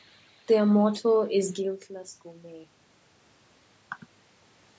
Their motto is Guiltless Gourmet.